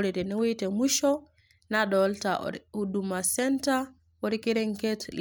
ore tenewueji te musho nadolta huduma centre orkereng'et